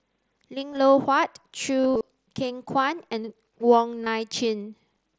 Lim Loh Huat Choo Keng Kwang and Wong Nai Chin